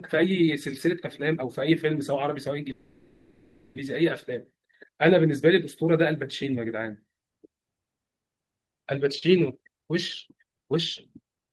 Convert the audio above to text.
في اي سلسله افلام او في اي فيلم سواء عربي سواء انجليزي اي افلام انا بالنسبه لي الاسطوره ده الباتشينو يا جدعان الباتشينو وش وش